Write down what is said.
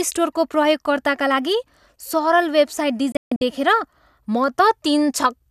स्टोरको प्रयोगकर्ताका लागि सरल वेबसाइट डिजाइन देखेर म त तिनछक